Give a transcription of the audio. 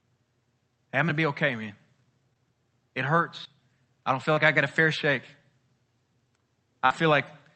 Hey, I'm going to be okay, man. It hurts. I don't feel like I got a fair shake. I feel like